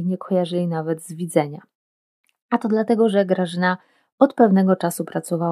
i nie kojarzyli nawet z widzenia a to dlatego, że Grażyna od pewnego czasu pracowała